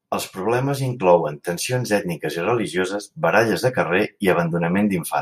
Els problemes inclouen tensions ètniques i religioses, baralles de carrer i abandonament d'infants.